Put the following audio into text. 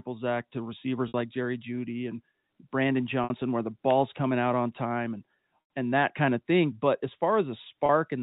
Zack, to receivers like Jerry Jeudy and Brandon Johnson, where the ball's coming out on time and and that kind of thing. But as far as a spark and